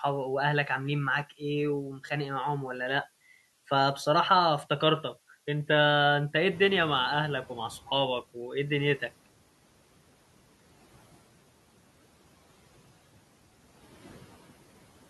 واهلك عاملين معاك ايه ومخانق معاهم ولا لا فبصراحة افتكرتك انت انت ايه الدنيا مع اهلك ومع صحابك وايه دنيتك